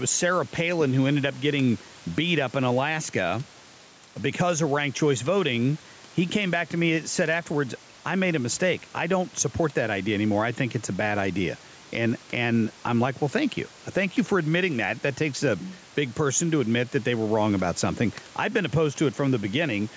was Sarah Palin who ended up getting beat up in Alaska because of ranked choice voting, he came back to me and said afterwards, I made a mistake. I don't support that idea anymore. I think it's a bad idea. And and I'm like, well, thank you. Thank you for admitting that. That takes a big person to admit that they were wrong about something. I've been opposed to it from the beginning.